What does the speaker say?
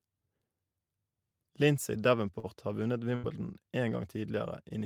Lindsay Davenport har vunnet Wimbledon en gang tidligere - i